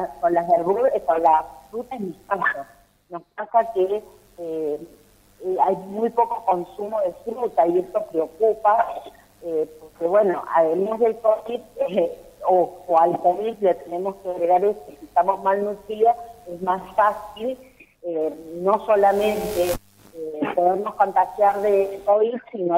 con las verduras, eh, con las frutas, nos pasa. Nos pasa que eh, hay muy poco consumo de fruta y esto preocupa, eh, porque bueno, además del COVID eh, o, al COVID le tenemos que agregar esto. si estamos malnutridos es más fácil eh, no solamente podernos contagiar de COVID, sino